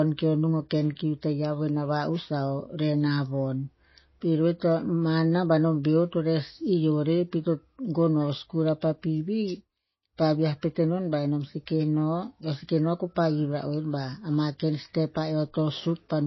keo nung ama ken kiu taia ovena va'us a o len a von. Pir ve ta ma namban o beor to res ioh rer pi to gon o skul o pa pv pa viah pet enon ba nom seke no, eo seke no keo pa hiv ra oer ba ama ken step a eo to suk pa